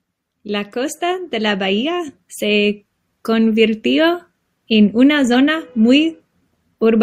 La costa de la bahía se convirtió en una zona muy